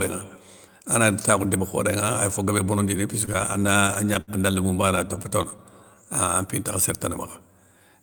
angana daga takhou débkhorénŋa, ay fo guébé bonondini puisskeu ana a gnakhé nda lémou mbana topitono, an an mpi takha sér tane makha